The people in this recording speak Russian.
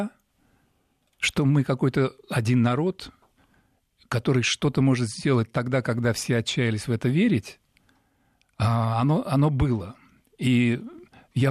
что мы какой-то один народ, который что-то может сделать тогда, когда все отчаялись в это верить, э, оно, оно было. И я